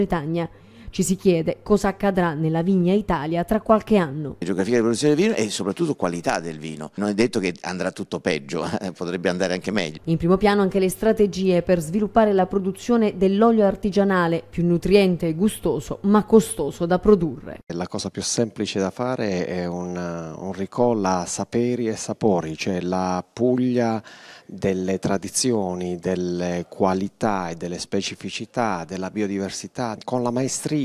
Bretagna. Ci si chiede cosa accadrà nella Vigna Italia tra qualche anno. Geografia di produzione del vino e soprattutto qualità del vino. Non è detto che andrà tutto peggio, eh, potrebbe andare anche meglio. In primo piano anche le strategie per sviluppare la produzione dell'olio artigianale, più nutriente e gustoso, ma costoso da produrre. La cosa più semplice da fare è un, un ricolla saperi e sapori, cioè la Puglia delle tradizioni, delle qualità e delle specificità della biodiversità con la maestria